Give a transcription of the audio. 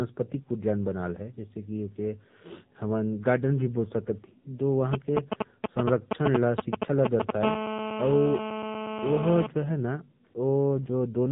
वानस्पतिक उद्यान बनाया गया है, जो वहां के संरक्षण और शिक्षा को दर्शाता है। शिक्षा में सिंगापुर बहुत आगे है, वहां वैज्ञानिकों के लिए